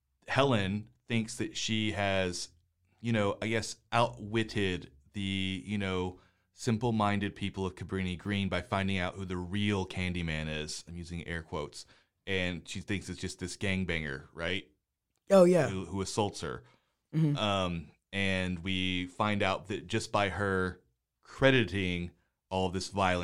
Helen thinks that she has, you know, I guess outwitted the, you know, simple minded people of Cabrini Green by finding out who the real Candyman is. I'm using air quotes. And she thinks it's just this gangbanger, right? Oh, yeah. Who, who assaults her. Mm-hmm. Um, and we find out that just by her crediting all this violence